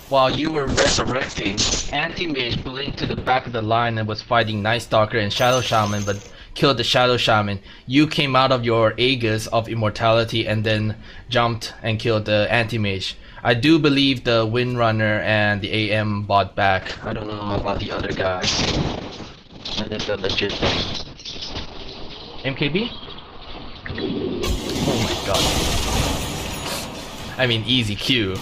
while you were resurrecting. Anti-Mage blinked to the back of the line and was fighting Night Stalker and Shadow Shaman, but killed the Shadow Shaman. You came out of your Aegis of Immortality and then jumped and killed the Anti-Mage. I do believe the Windrunner and the AM bought back. I don't know about the other guys. That is the legit thing. MKB? Oh my god. I mean, easy Q,